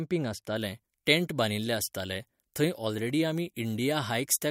camping आसताले, tent बांदिल्ले आसताले, थंय ओलरेडी आमी इंडिया हायक्स त्या